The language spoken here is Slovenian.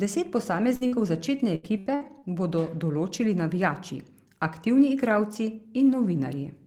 Deset posameznikov začetne ekipe bodo določili navijači, aktivni igralci in novinarji.